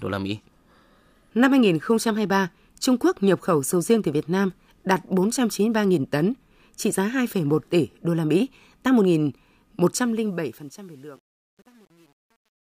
đô la Mỹ. Năm 2023, Trung Quốc nhập khẩu sầu riêng từ Việt Nam – đạt 493.000 tấn, trị giá 2,1 tỷ đô la Mỹ, tăng 1.107% về lượng và tăng 1.036%